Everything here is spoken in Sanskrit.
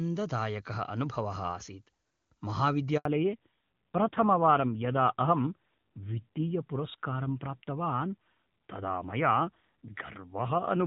आनन्ददायकः अनुभवः आसीत् । महाविद्यालये प्रथमवारं यदा अहं वित्तीयपुरस्कारं प्राप्तवान् तदा मया गर्वः